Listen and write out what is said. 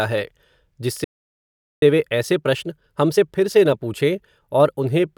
है, जिससे वे ऐसे प्रश्न हमसे, फिर से न पूछें, और उन्हें